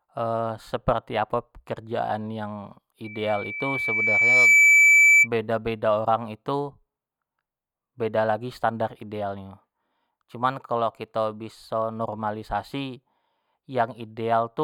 seperti apo pekerjaan yang ideal itu sebenarnyo beda-beda orang itu beda lagi standar ideal nyo, cuman kalau kito biso normalisasi yang ideal